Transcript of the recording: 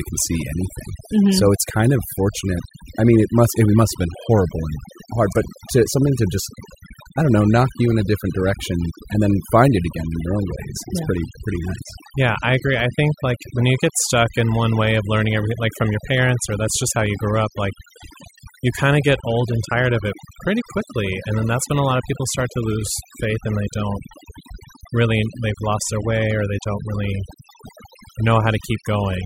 can see anything. Mm-hmm. So it's kind of fortunate. I mean, it must it must have been horrible and hard, but to, something to just I don't know, knock you in a different direction and then find it again in your own ways is yeah. pretty pretty nice. Yeah, I agree. I think like when you get stuck in one way of learning everything like from your parents or that's just how you grew up, like you kind of get old and tired of it pretty quickly and then that's when a lot of people start to lose faith and they don't really they've lost their way or they don't really know how to keep going.